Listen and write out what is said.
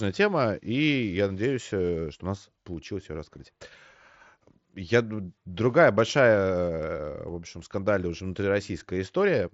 тема, и я надеюсь, э, что у нас получилось ее раскрыть. Я... Другая большая, в общем, скандальная уже внутрироссийская история.